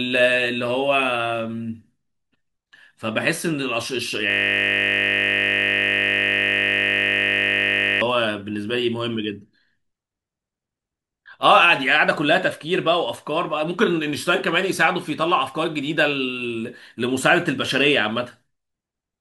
واللي هو فبحس ان الأش... الش- يعني هو بالنسبه لي مهم جدا اه قاعد يعني قاعده كلها تفكير بقى وافكار بقى ممكن انشتاين كمان يساعده في يطلع افكار جديده ل... لمساعده البشريه عامه